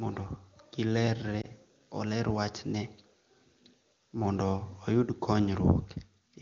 mondo gilerre oler wachni mondo oyud konyruok